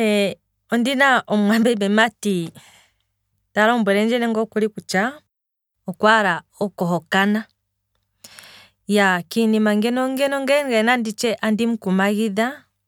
ne ondina omumwameme mati ta lombwelendje nande okuli kutya, okwaala oku hokana, kiinima ngeno nanditye andimu kumagidha,